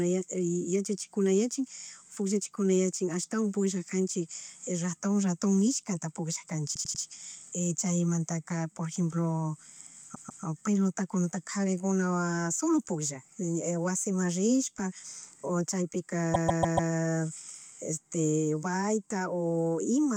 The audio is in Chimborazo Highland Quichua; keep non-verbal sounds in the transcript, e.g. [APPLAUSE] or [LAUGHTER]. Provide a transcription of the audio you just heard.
yachin, [HESITATION] yachachikunayachin [NOISE] o pukllachik kuna yachin ashtawan pukllakanchik ratòn, ratòn nishkata pukllashkanchik [NOISE] chaymantaka por ejemplo, pelotakunataka karikuna solo pukllag wasiman rishpa o chaypika [HESITATION] este, bayta o